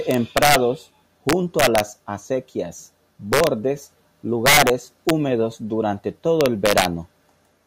en prados, junto a las acequias, bordes, lugares húmedos, durante todo el verano.